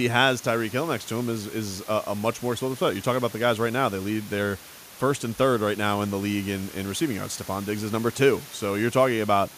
he has Tyreek Hill next to him, is is a, a much more explosive threat. You're talking about the guys right now. They lead their first and third right now in the league in in receiving yards. Stefon Diggs is number two. So you're talking about